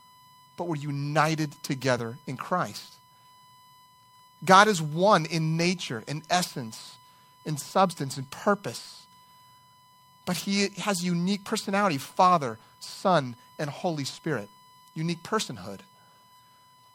but we're united together in Christ. God is one in nature, in essence, in substance, in purpose. But he has unique personality Father, Son, and Holy Spirit, unique personhood.